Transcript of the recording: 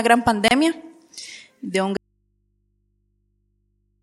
gran pandemia, de un